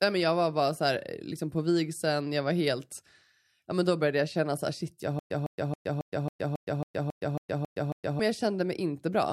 Nej, men jag var bara så här, eh, liksom på vigseln, jag var helt... Ja, men då började jag känna så här, shit jag har men jag kände mig inte bra.